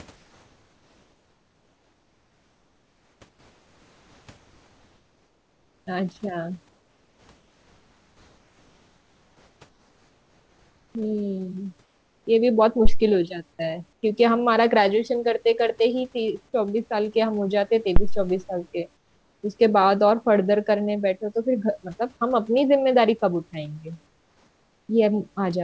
अच्छा हम्म ये भी बहुत मुश्किल हो जाता है क्योंकि हम हमारा ग्रेजुएशन करते करते ही तीस चौबीस साल के हम हो जाते तेईस चौबीस साल के उसके बाद और फर्दर करने बैठो तो फिर घ- मतलब हम अपनी जिम्मेदारी कब उठाएंगे ये अब आ